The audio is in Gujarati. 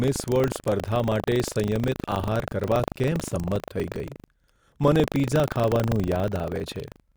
મિસ વર્લ્ડ સ્પર્ધા માટે સંયમિત આહાર કરવા કેમ સંમત થઈ ગઈ. મને પિઝા ખાવાનું યાદ આવે છે.